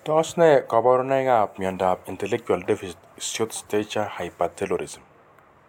Tos ne kaborunoikab miondop intellectual deficit short stature hypertelorism?